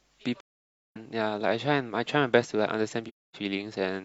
people ya like I try I try my best to like understand feelings and